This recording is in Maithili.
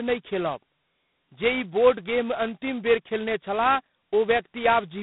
नहि खेलब। जे ई बोर्ड गेम अन्तिम बेर खेलने छलाह ओ व्यक्ति आब